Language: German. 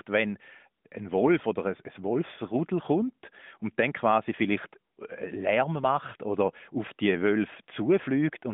wenn ein Wolf oder ein, Wolfsrudel kommt und dann quasi vielleicht äh, Lärm macht oder auf die Wölfe zufliegt